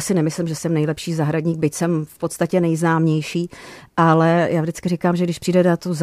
si nemyslím, že jsem nejlepší zahradník, byť jsem v podstatě nejznámější, ale já vždycky říkám, že když přijde na tu